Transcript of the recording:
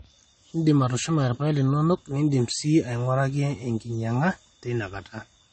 iindim atushuma irpaek linonok niindim sii aing'uraki enkinyang'a teinakata